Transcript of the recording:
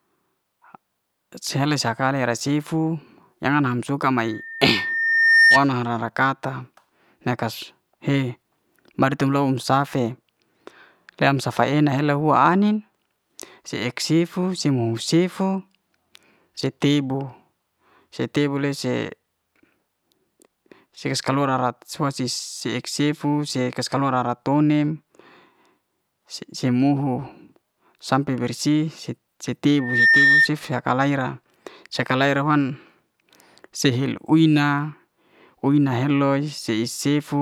se're ra ka'sifu ra jangan ham suka mae wam ra'ra kata ne kas he badut'tum lo safe le'em safa he'na helou hua ai'nin se ek sifu, se mo sifu se tebu se tebu le se se ke lo'larat suak'sif se es sefu, se es kaskaluar ra- ra to nem se'muhu sampe bersih se tebu, se tebu se haka'laya ra se heuw'na uh'ina heuloy se sefu,